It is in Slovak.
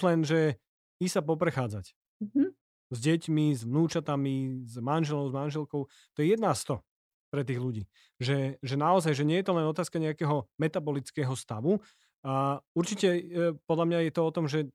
len, že ísť sa poprechádzať mm-hmm. s deťmi, s vnúčatami, s manželom, s manželkou, to je jedna z to pre tých ľudí. Že, že naozaj, že nie je to len otázka nejakého metabolického stavu, a určite e, podľa mňa je to o tom, že